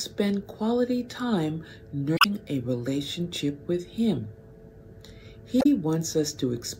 spend quality time nurturing a relationship with Him. He wants us to